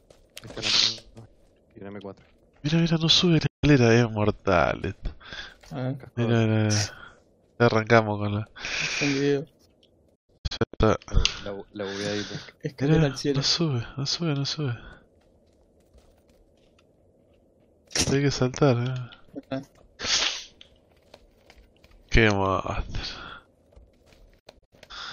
Esta la M4. Mira, mira, no sube la escalera, es eh, mortal. Ah, mira, mira, Ya arrancamos con la. Ya está. La, la bugueadita. Pues. Escalera mira, al cielo. No sube, no sube, no sube. Tiene que saltar, eh. Ah. Qué monstruo.